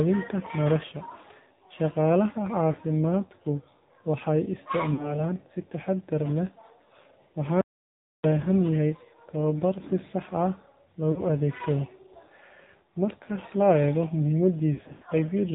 nolosha. Shaqaalaha caafimaadku waxay isticmaalaan si taxaddar leh, waxaana baahan yahay tababar si sax ah loogu adeegsado. Marka la eego muhiimadiisa, IV